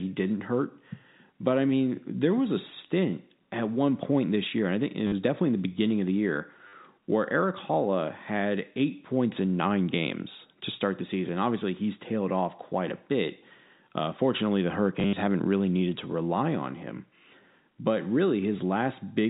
he didn't hurt. But I mean, there was a stint at one point this year, and I think it was definitely in the beginning of the year where Erik Haula had eight points in nine games to start the season. Obviously, he's tailed off quite a bit. Uh, fortunately, the Hurricanes haven't really needed to rely on him. But really, his last big